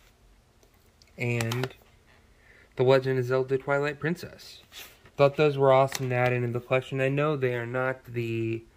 and The Legend of Zelda Twilight Princess. Thought those were awesome to add into the collection. I know they are not the,